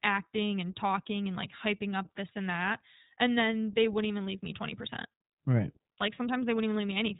acting and talking and like hyping up this and that, and then they wouldn't even leave me twenty percent. Right. Like sometimes they wouldn't even leave me anything,